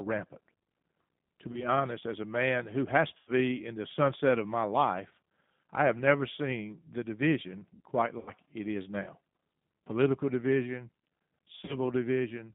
rampant. To honest, as a man who has to be in the sunset of my life, I have never seen the division quite like it is now political division, civil division,